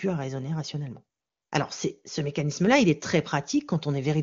plus à raisonner rationnellement. Alors, ce mécanisme-là, il est très pratique quand on est